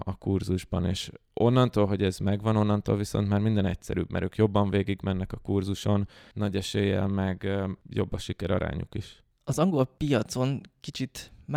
a kurzusban, és onnantól, hogy ez megvan, onnantól viszont már minden egyszerűbb, mert ők jobban végigmennek a kurzuson, nagy eséllyel meg jobb a sikerarányuk is. Az angol piacon kicsit